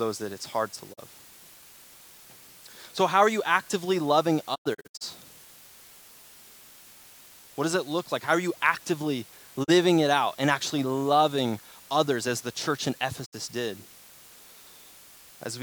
those that it's hard to love. So, how are you actively loving others? What does it look like? How are you actively living it out and actually loving others as the church in Ephesus did? As we